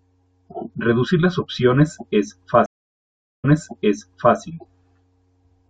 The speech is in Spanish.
Reducir las opciones es fácil.